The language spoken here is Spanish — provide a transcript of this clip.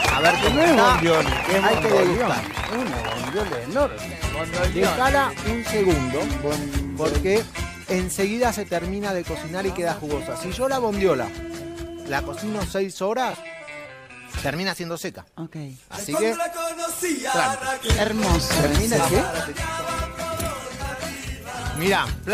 que degustar. Una bondiola enorme. Dejala un segundo, porque enseguida se termina de cocinar y queda jugosa. Si yo la bondiola la cocino seis horas, termina siendo seca. Ok. Así que. Hermosa Hermoso. ¿Termina qué? Mira,